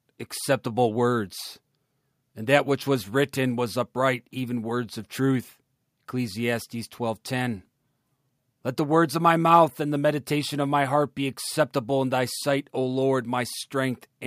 acceptable words, and that which was written was upright, even words of truth. Ecclesiastes 12:10. Let the words of my mouth and the meditation of my heart be acceptable in thy sight, O Lord, my strength